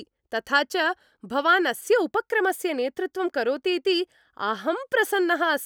तथा च भवान् अस्य उपक्रमस्य नेतृत्वं करोतीति अहं प्रसन्नः